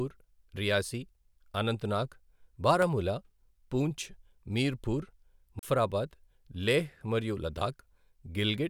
Reasi, Anantnag, Baramulla, Poonch, Mirpur, Muzaffarabad, Leh మరియు Ladakh, Gill Git,